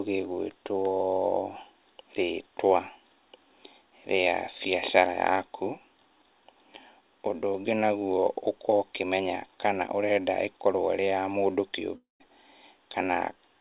gĩgũĩtwo, rĩtwa, rĩa biacara yaku. Ũndũ ũngĩ naguo ũkorwo ũkĩmenya kana ũrenda ĩkorwo ĩĩ ya mũndũ kĩũmbe, kana